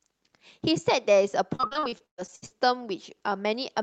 he said there is a problem with the system which many